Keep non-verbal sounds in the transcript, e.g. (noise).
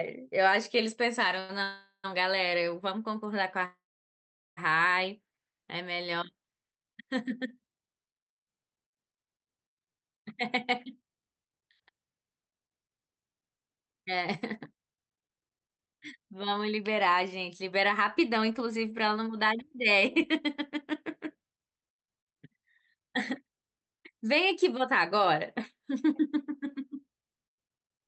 Eu acho que eles pensaram, não, galera, eu, vamos concordar com a Rai, é melhor. é, Vamos liberar, gente. Libera rapidão, inclusive, pra ela não mudar de ideia. (laughs) Vem aqui botar agora.